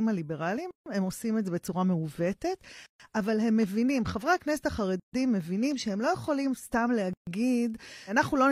הליברליים. הם עושים את זה בצורה מעוותת, אבל הם מבינים, חברי הכנסת החרדים מבינים שהם לא יכולים סתם להגיד, אנחנו לא